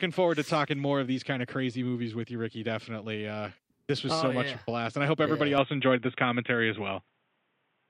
forward to talking more of these kind of crazy movies with you, Ricky. Definitely. Uh, this was oh, so much blast, and I hope everybody yeah. else enjoyed this commentary as well.